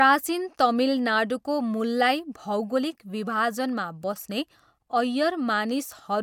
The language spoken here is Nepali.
प्राचीन तमिलनाडुको 'मुल्लाई' भौगोलिक विभाजनमा बस्ने अयर मानिसहरूमा